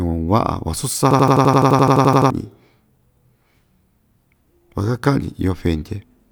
ñuu va'a vasu savi ka'ñi vasa ka'ñi iyo fendye